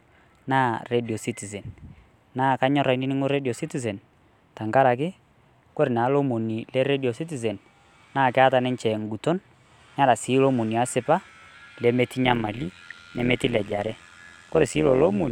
naa radio citizen naa kanyorr ainining'o radio citizen tankarake kore naa lomoni le radio citizen naa keata ninche inguton neata sii ilomoni easipa lemetii nyamali nemetii lejare kore sii lolo omoni